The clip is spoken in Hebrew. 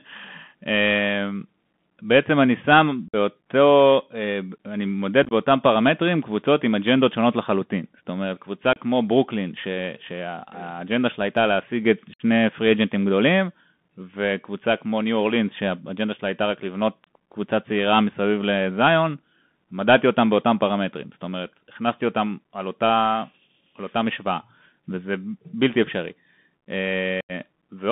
אה, בעצם אני שם באותו, אה, אני מודד באותם פרמטרים קבוצות עם אג'נדות שונות לחלוטין. זאת אומרת, קבוצה כמו ברוקלין, ש, שהאג'נדה שלה הייתה להשיג את שני פרי אג'נטים גדולים, וקבוצה כמו ניו אורלינס, שהאג'נדה שלה הייתה רק לבנות קבוצה צעירה מסביב לזיון, מדדתי אותם באותם פרמטרים. זאת אומרת, הכנסתי אותם על אותה, על אותה משוואה, וזה בלתי אפשרי. אה, ועוד